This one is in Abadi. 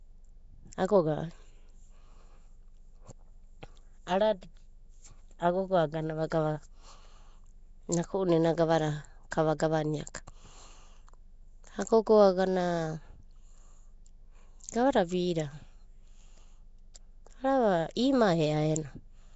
ago gai? Aran agogo agana, naku'u nena gavada, kava gavania akava. Agogo agana, gavada vida? Arava ima e aena.